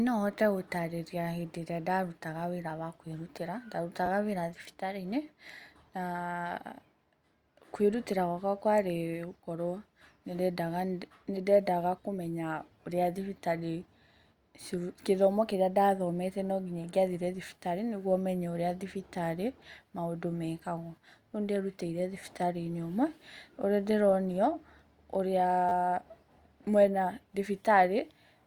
no hote gũtarĩria hĩndĩ ĩrĩa ndarutaga wĩra wa kwĩrutĩra. Ndarutaga wĩra thibitarĩ-inĩ. Na, kwĩrutĩra gwakwa kwarĩ gũkorwo nĩndendaga kũmenya ũrĩa thibitarĩ, gĩthomo kĩrĩa ndathomete no nginya ingĩathire thibitarĩ, nĩguo menye ũrĩa thibitarĩ maũndũ mekagwo. Ogwo nĩnderutĩire thibitarĩ-inĩ ũmwe ũrĩa ndĩronio ũrĩa, thibitarĩ